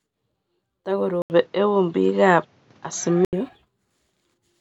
Takoropee euun biik ab Azimio